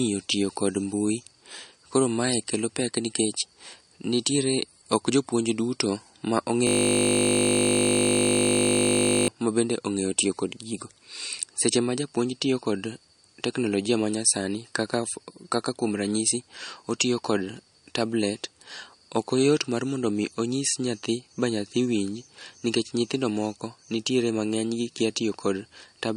tiyo kod mbui, koro mae kelo pek nikech nitiere, ok jopuonj duto ma ong'eyo mabende ong'eyo tiyo kod gigo. Seche ma japuonj tiyo kod teknolojia manyasani kaka kuom ranyisi, otiyo kod tablet, okoyot mar mondo omi onyis nyathi ba nyathi winj, nikech nyithindo moko nitiere mang'enygi kia tiyo kod